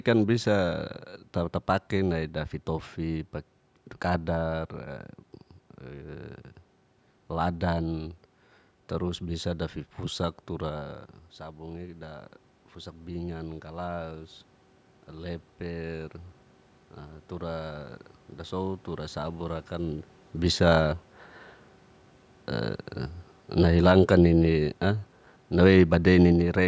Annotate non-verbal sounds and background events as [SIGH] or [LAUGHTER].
kan bisa tapaki ni dafitofi kadar [HESITATION] ladan tarus bisa dafifusak tura sabungi dafusaak bingan, galas, leper, tura dasou tura sabur'a kan bisa [HESITATION] nawei badein nini